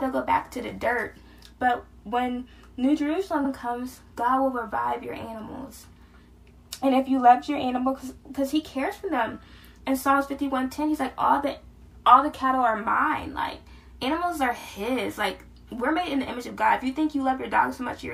they'll go back to the dirt. But when New Jerusalem comes, God will revive your animals. And if you loved your animal, because He cares for them, in Psalms 51:10, He's like, all the all the cattle are mine. Like, animals are his. Like, we're made in the image of God. If you think you love your dog so much, your